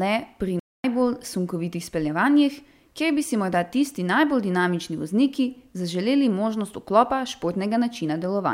le pri najbolj sunkovitih speljevanjih, kjer bi si morda tisti najbolj dinamični vozniki zaželeli možnost vklopa športnega načina